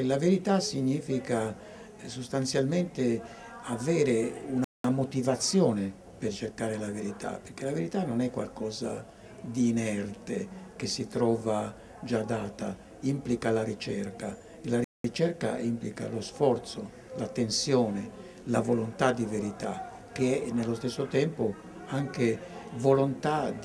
la verità significa eh, sostanzialmente avere una motivazione per cercare la verità, perché la verità non è qualcosa di inerte che si trova già data, implica la ricerca e la ricerca implica lo sforzo, la tensione, la volontà di verità, che è nello stesso tempo anche volontà di